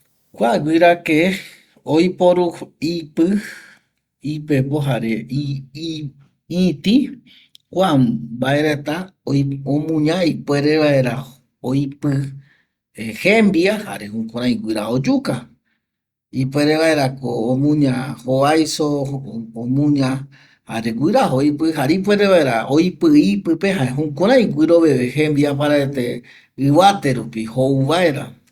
Kua guƚrake oiporu ipƚ jare ipepo jare ïti kua mbae reta omuña ipuere vaera oipƚ jembia jare jukurai guƚra oyuka ipuere vaerako omuña jovaiso omuña jare guƚraja oipƚ jare iouere vara guiraja oipƚ ipƚpe jare jukurai guƚroveve jembia paraete ƚvate rupi jou vaera